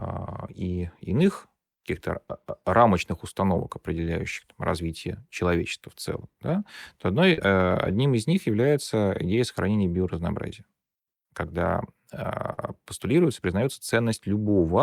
а, и иных каких-то а, а, рамочных установок, определяющих там, развитие человечества в целом, да, то одной, э, одним из них является идея сохранения биоразнообразия, когда постулируется, признается ценность любого